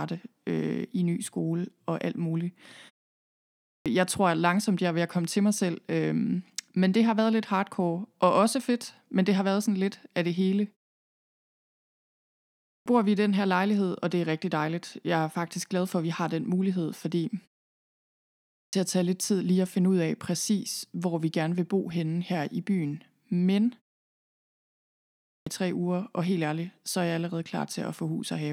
øh, i ny skole og alt muligt. øh, jeg tror at langsomt, jeg er ved at komme til mig selv. Øh, men det har været lidt hardcore, og også fedt, men det har været sådan lidt af det hele. bor vi i den her lejlighed, og det er rigtig dejligt. Jeg er faktisk glad for, at vi har den mulighed, fordi til at tage lidt tid lige at finde ud af præcis, hvor vi gerne vil bo henne her i byen. Men i tre uger, og helt ærligt, så er jeg allerede klar til at få hus og have.